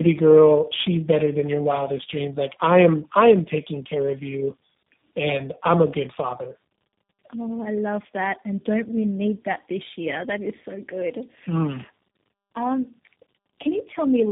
girl, she's better than your wildest dreams. Like I am I am taking care of you and I'm a good father. Oh, I love that. And don't we need that this year? That is so good. Mm. Um can you tell me a